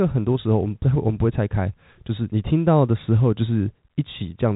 个很多时候我们不会，我们不会拆开，就是你听到的时候就是一起这样